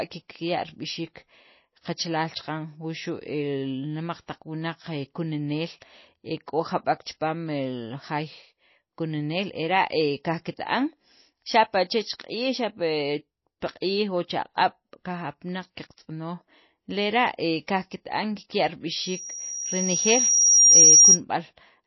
kikya' ribixiik qachalaal chaqan, wuxu' he el nimaq taq wunaq kununeel, e k'o jab'ek chipaam hel li jaay kununeel, era' he qajkita'an xapa' chech q'iij xape pi q'iij o chaq'ab' qajapanaq qatz'onoj lera' he qaqita'an kikya' rib'ixiik renejeel li kunub'al